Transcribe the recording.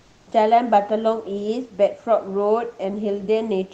Jalan Batalong East Bedford Road and Nature